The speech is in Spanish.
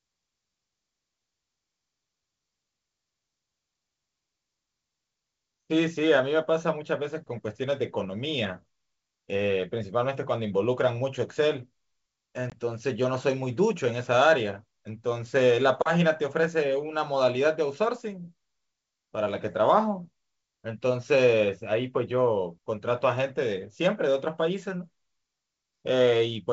Sí, sí, a mí me pasa muchas veces con cuestiones de economía, eh, principalmente cuando involucran mucho Excel. Entonces yo no soy muy ducho en esa área. Entonces la página te ofrece una modalidad de outsourcing para la que trabajo. Entonces ahí pues yo contrato a gente de, siempre de otros países, ¿no? Eh, y